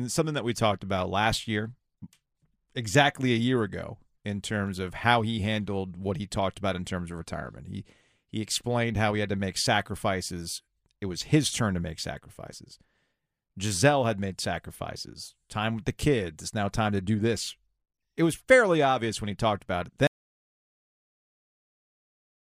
and something that we talked about last year, exactly a year ago, in terms of how he handled what he talked about in terms of retirement. He he explained how he had to make sacrifices. It was his turn to make sacrifices. Gisele had made sacrifices. Time with the kids. It's now time to do this. It was fairly obvious when he talked about it like